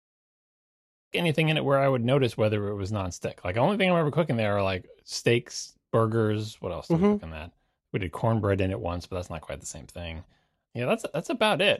the thing: I never cook anything in it where I would notice whether it was nonstick. Like the only thing I'm ever cooking there are like steaks, burgers. What else mm-hmm. we cook in that? We did cornbread in it once, but that's not quite the same thing. Yeah, that's that's about it.